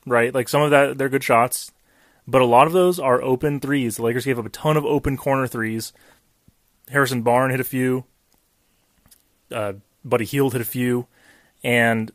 right? Like some of that they're good shots, but a lot of those are open threes. The Lakers gave up a ton of open corner threes. Harrison Barnes hit a few. Uh, Buddy Hield hit a few, and